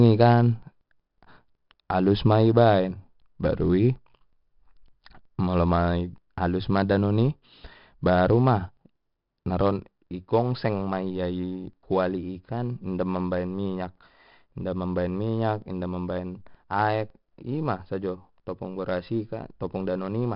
kan alus ma i baen baru i molo ma i alus ma danon i baru ma naron i gongseng ma ia ikuali i kan inda mambaen minyak inda mambaen minyak inda mambaen aek ima sajo topung boras i kan topung danon ima